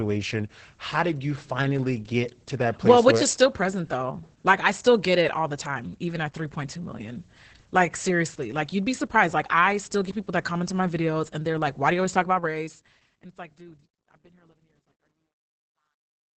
situation. How did you finally get to that place? Well, which is still present though. Like I still get it all the time, even at 3.2 million. Like seriously, like you'd be surprised. Like I still get people that comment on my videos and they're like, "Why do you always talk about race?" And it's like, dude, I've been here 11 years. Like, are you not getting